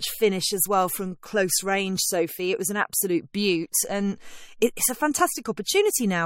finish as well from close range, Sophie. It was an absolute beaut. And it's a fantastic opportunity now